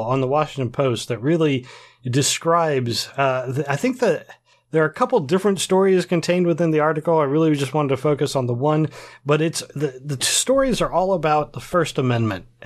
on the Washington Post that really describes. Uh, th- I think that there are a couple different stories contained within the article. I really just wanted to focus on the one, but it's the the stories are all about the First Amendment